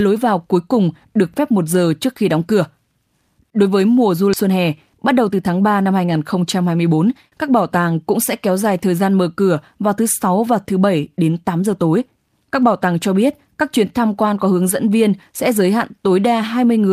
lối vào cuối cùng được phép 1 giờ trước khi đóng cửa. Đối với mùa du xuân hè, Bắt đầu từ tháng 3 năm 2024, các bảo tàng cũng sẽ kéo dài thời gian mở cửa vào thứ Sáu và thứ Bảy đến 8 giờ tối. Các bảo tàng cho biết các chuyến tham quan có hướng dẫn viên sẽ giới hạn tối đa 20 người